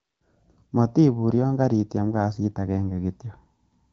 Motibur yon keritiem kasit agenge kityok.